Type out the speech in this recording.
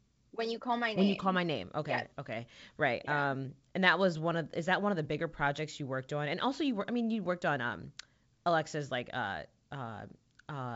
when you call my name. When you call my name. Okay. Okay. Right. Yeah. Um and that was one of is that one of the bigger projects you worked on? And also you were I mean you worked on um Alexa's like uh uh uh